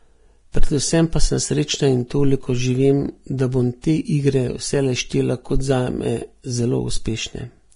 Predvsem pa sem srečna in toliko že vem, da bom te igre vselej štela kot zame zelo uspešne.